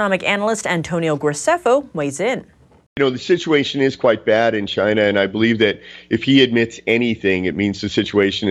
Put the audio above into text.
analyst Antonio Graceffo weighs in. You know, the situation is quite bad in China, and I believe that if he admits anything, it means the situation